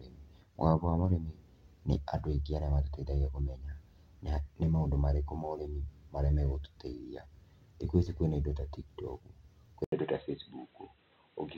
mũrĩmi. Mũgambo wa mũrĩmi nĩ andũ aingĩ arĩa matũteithagia kũmenya nĩ maũndũ marĩkũ ma ũrĩmi marĩa megũtũteithia. Thikũ ici kwĩna indo ta Tiktok kwĩna indo ta Facebook.